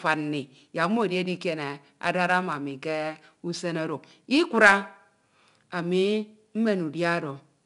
nni yak mmo ediedikiene adara ma ami ke usen oro, ikura, ami mmen udia oro